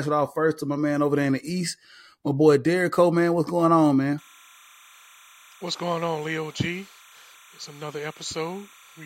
it off first to my man over there in the East, my boy Derek Cole, man. What's going on, man? What's going on, Leo G? It's another episode. We